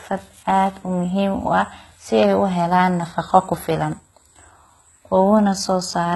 uguna soo saaran